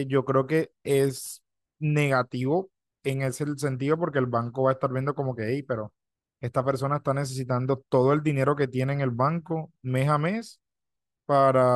yo creo que es negativo en ese sentido porque el banco va a estar viendo como que, hey, pero esta persona está necesitando todo el dinero que tiene en el banco mes a mes para,